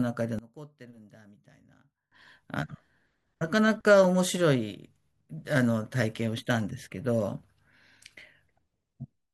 中で残ってるんだ、みたいな。あの、なかなか面白い、あの、体験をしたんですけど、